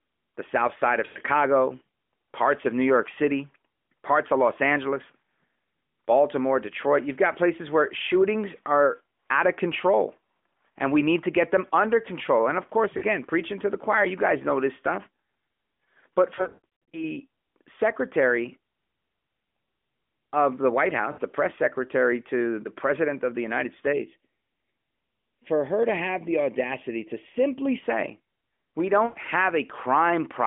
the south side of Chicago, parts of New York City, parts of Los Angeles, Baltimore, Detroit, you've got places where shootings are out of control and we need to get them under control. And of course, again, preaching to the choir, you guys know this stuff. But for the secretary of the White House, the press secretary to the president of the United States, for her to have the audacity to simply say, we don't have a crime